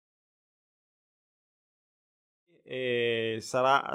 sempre lì e, e come se lì e sarà